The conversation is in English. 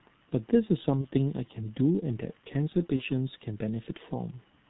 but this is something I can do and that cancer patients can benefit from